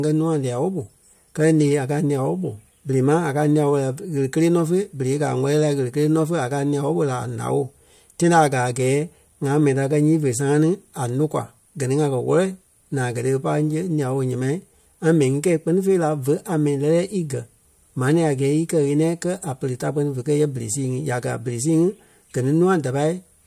ŋá nûa lîa-woo ɓó kɛlɛ ńee a káa lîa woo ɓo. Berei máŋ a káa lìa woo ɓo la ɣele kélee nɔ féi berei e kɛ̀ a ŋwɛ̂lii la ɣele kélee nɔ féi a káa lìa woo ɓo la a ǹá woo. Tãi ta a gaa a gɛɛ ŋa mɛni ta kɛ́ nyii fé sã́a ní a nòkwa, gɛ ni ŋá kɛ́ wɔlɛ naa a kɛ̀ ti e pai e ŋ́îɣe e lîa woo ɓo ǹyɛɛ mai, ŋa mɛni ŋí kɛi kpɛ́ni fêi la vé a mɛni í gɛ́. Maa nɛ̃ɛ a gɛɛ í kɛ ɣeniɛi kɛ́ a pere da kpɛni ve kɛ yɛ berei sii ŋí. Ya gaa a berei sii ŋí, gɛ ni nûa da pâi